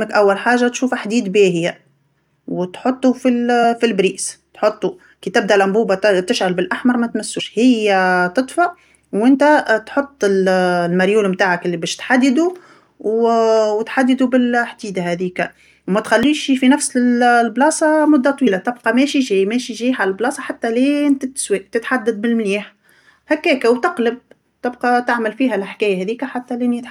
أول حاجة تشوف حديد باهيه، وتحطو فال- المأخذ، تحطو، كي تبدا اللامبوبه ت-تشعل بالأحمر ماتمسوش، هي تطفى ونتا تحط المريول متاعك اللي باش تحددو و تحددو بالحديده هاذيكا، وماتخليش في نفس ال-البلاصه لمده طويله، تبقى ماشي جاي ماشي جاي على البلاصه حتى لين تتسوى، تتحدد بالمليحه، هكاكا وتقلب، تبقى تعمل فيها الحكايه هاذيكا حتى لين